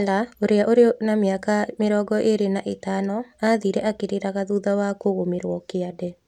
Salah, ũrĩa ũrĩ na mĩaka 25, aathiire akĩrĩraga thutha wa kũgũmĩrũo kĩande.